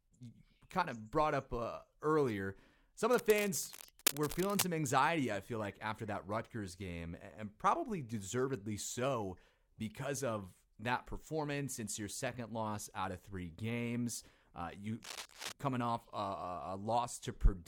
kind of brought up uh, earlier, some of the fans we're feeling some anxiety, I feel like, after that Rutgers game, and probably deservedly so because of that performance. It's your second loss out of three games. Uh, you coming off a, a, loss to Purdue